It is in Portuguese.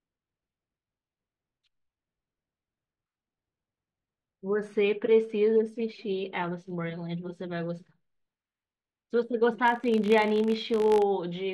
Você precisa assistir Alice in Borderland, você vai gostar. Se você gostar, assim, de anime estilo de